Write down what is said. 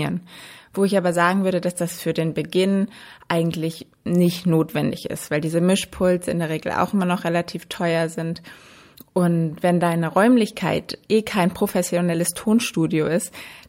Wo ich aber sagen würde, dass das für den Beginn eigentlich nicht notwendig ist, weil diese Mischpuls in der Regel auch immer noch relativ teuer sind. Und wenn deine Räumlichkeit eh kein professionelles Tonstudio ist,